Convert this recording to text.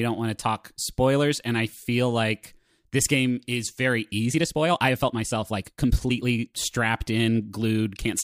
don't want to talk spoilers. And I feel like this game is very easy to spoil. I have felt myself like completely strapped in, glued, can't